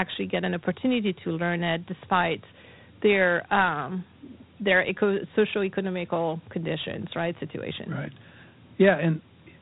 actually get an opportunity to learn it despite their um, their eco- social economical conditions right situation right yeah and